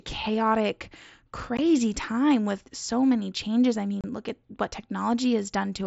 chaotic crazy time with so many changes. I mean, look at what technology has done to